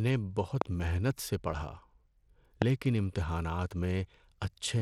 نے بہت محنت سے پڑھا لیکن امتحانات میں اچھے